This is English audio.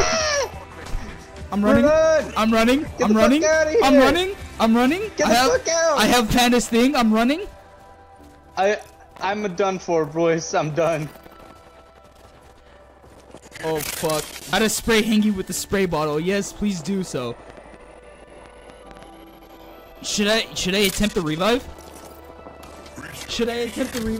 Ah! I'm running. Run. I'm running. Get I'm running. I'm running. I'm running. Get I the have, fuck out! I have Panda's thing. I'm running. I I'm done for, boys. I'm done. Oh fuck! I to spray Hengi with the spray bottle. Yes, please do so. Should I should I attempt the revive? Should I attempt the